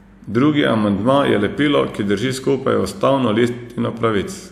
Drugi amandma je lepilo, ki drži skupaj ustavno listino pravic.